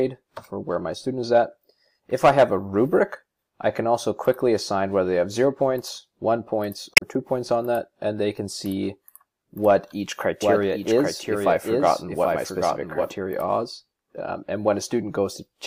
for where my student is at, if I have a rubric, I can also quickly assign whether they have zero points, one points, or two points on that, and they can see what each criteria is if I've forgotten what my specific criteria is. Um, and when a student goes to